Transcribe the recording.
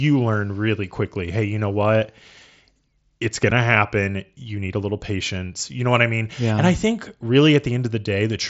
you learn really quickly, hey, you know what? it's going to happen. You need a little patience. You know what I mean? Yeah. And I think really at the end of the day the